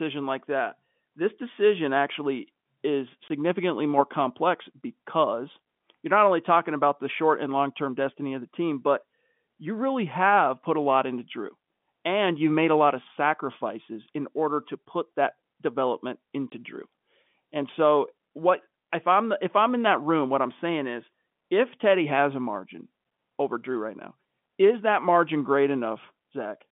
decision like that. This decision actually is significantly more complex because you're not only talking about the short and long term destiny of the team, but you really have put a lot into Drew and you've made a lot of sacrifices in order to put that development into Drew. And so, what if I'm the, if I'm in that room? What I'm saying is, if Teddy has a margin over Drew right now, is that margin great enough, Zack,